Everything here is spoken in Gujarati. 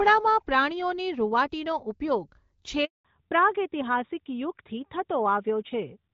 કપડાંમાં પ્રાણીઓની રૂંવાટીનો ઉપયોગ છેક પ્રાગૈતિહાસિક યુગથી થતો આવ્યો છે.